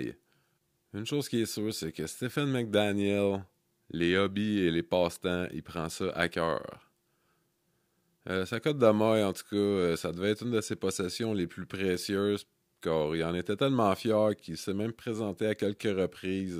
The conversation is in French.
Une chose qui est sûre, c'est que Stephen McDaniel, les hobbies et les passe-temps, il prend ça à cœur. Euh, sa cote de maille, en tout cas, euh, ça devait être une de ses possessions les plus précieuses, car il en était tellement fier qu'il s'est même présenté à quelques reprises